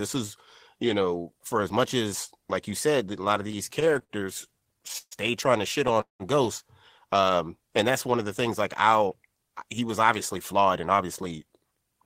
this is, you know, for as much as like you said, a lot of these characters stay trying to shit on Ghost, um, and that's one of the things. Like I'll, he was obviously flawed and obviously